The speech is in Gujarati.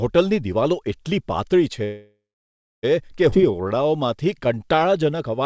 હોટલની દીવાલો એટલી પાતળી છે કે પડોશી ઓરડાઓમાંથી કંટાળાજનક